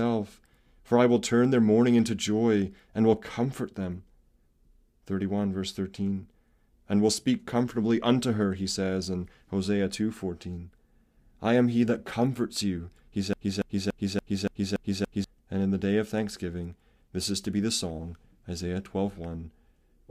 himself, For I will turn their mourning into joy, and will comfort them. 31 verse 13. And will speak comfortably unto her, he says in Hosea 2:14. I am he that comforts you, he says And in the day of thanksgiving, this is to be the song Isaiah 12:1.